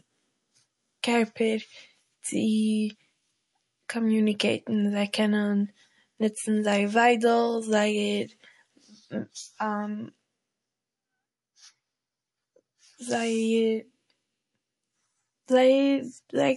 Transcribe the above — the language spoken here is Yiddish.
קערפער צו קאמיוניקעיטען זיי קענען נוצן זייער וויידל זייער זייער זיי